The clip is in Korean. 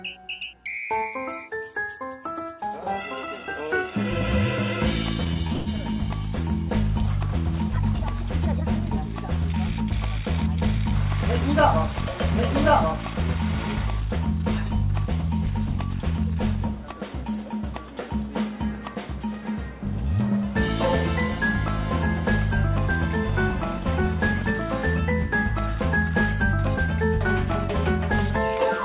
됐습니다. 됐습니다.